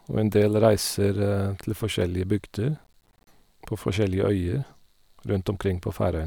Og en del reiser til forskjellige bygder på forskjellige øyer rundt omkring på Færøyene.